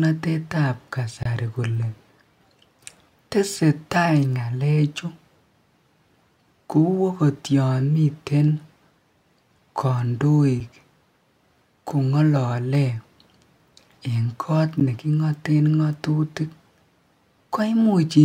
muswang'natetab kasari kole tesei tai ng'alechu kou akot yon miten kandoik kong'olole eng' kot neking'oten ng'otutik ko imuch